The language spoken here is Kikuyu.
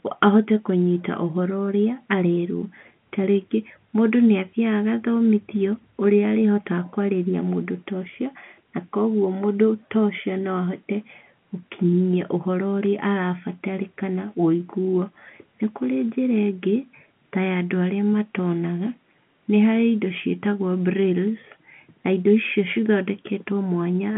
ahote kũnyita ũhoro ũrĩa arerwo, tarĩngĩ mũndũ nĩathiĩaga agathomithio ũrĩa arĩhotaga kwarĩrĩa mũndũ ta ũcio, na koguo mũndũ ta ũcio no ahote gũkinyia ũhoro ũrĩa arabatarĩkana wĩiguo. Nĩkũrĩ njĩra ingĩ, ta ya andũ arĩa matonaga, nĩharĩ indo ciĩtagwo brailles na indo icio cithondeketwo mwanya